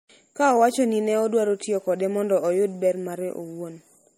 ka owacho ni ne odwaro tiyo kode mondo oyud ber mare owuon.